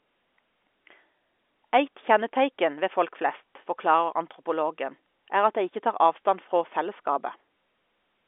Eit kjenneteikn ved folk flest, forklarer antropologen, er at dei ikkje tar avstand frå fellesskapet.